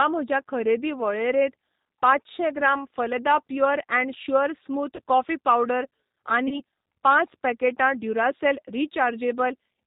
म्हज्या खरेदी वळेरेंत पांचशें gram Phalada pure and sure smooth coffee powder आनी पांच पॅकेटां ड्युरासेल रिचार्जेबल